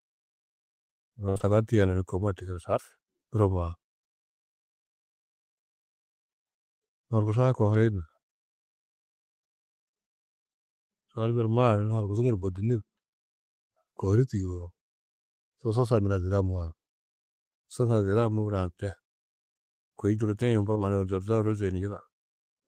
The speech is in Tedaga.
wasaga tiyenu ni kômma tigiri sarduru maar, horkusu-ã kohuri nar. Sarnuru maaru ni hokusu nur bôdinuru ni kohurî tîyuo su susa nura zida mûar, susa zida mûurã de kôi durdii-ī mbo mannu durdo ôreze ni yida,